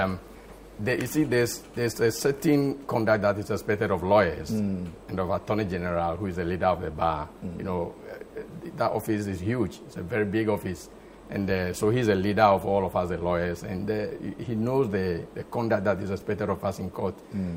um, the, you see, there's, there's a certain conduct that is expected of lawyers mm. and of attorney general, who is the leader of the bar. Mm. You know, uh, that office is huge. It's a very big office. And uh, so he's a leader of all of us, the lawyers, and uh, he knows the, the, conduct that is expected of us in court. Mm.